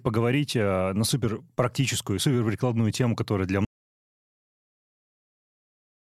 поговорить э, на супер практическую, супер прикладную тему, которая для